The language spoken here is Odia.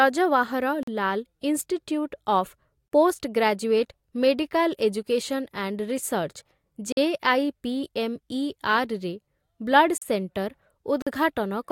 ରଜୱାହର Lal institute of post graduate medical education and research ଜେ.ଆଇ.ପି.ଏମ୍‌.ଇ.ଆର୍‌.ରେ ବ୍ଲଡ୍‌ସେଣ୍ଟର ଉଦ୍‌ଘାଟନ